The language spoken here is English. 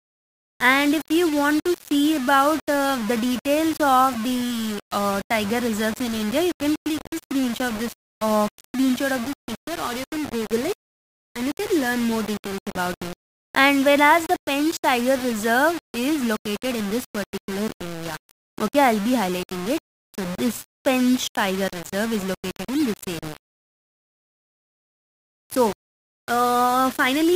and if you want to see about uh, the details of the uh, tiger reserves in india you can click the screenshot of this uh, screenshot of this picture or you can google it and you can learn more details about it and whereas the pench tiger reserve is located in this particular area okay i'll be highlighting it so this pench tiger reserve is located in this area so uh, finally